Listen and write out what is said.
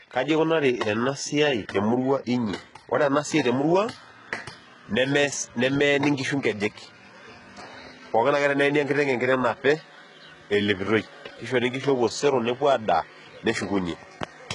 Kaaji ikunari eena siasi te murua iinyi? ore ena siai te murua ang' nemeeni inkishu inkejek. Pookin ake peeni enkiteng', enkiteng' nape elepitoi. Keishori inkishu epuo osero nepuo adaa, neshukunyie.